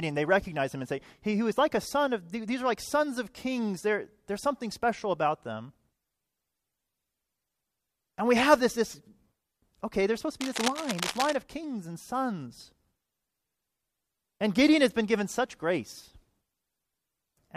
Midian, they recognize him and say, He who is like a son of, these are like sons of kings. There, there's something special about them. And we have this, this, okay, there's supposed to be this line, this line of kings and sons. And Gideon has been given such grace